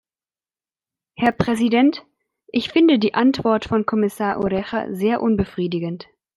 Herr Präsident, ich finde die Antwort von Kommissar Oreja sehr unbefriedigend.